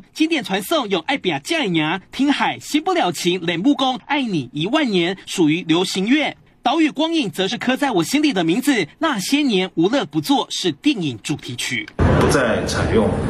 经典传颂，有爱亚酱牙、听海、新不了情、冷木工、爱你一万年，属于流行乐。岛屿光影则是刻在我心里的名字，那些年无乐不作是电影主题曲。不再采用